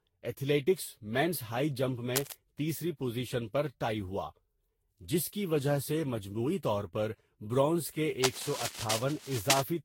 athletics men's high jump میں تیسری position پر ٹائی ہوا، جس کی وجہ سے مجموعی طور پر برونز کے ایک سو اٹھاون اضافی